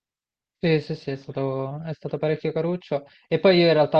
Sì, sì, sì, è stato, è stato parecchio caruccio. E poi io in realtà